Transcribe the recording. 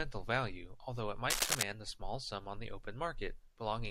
value, although it might command a small sum on the open market, belonging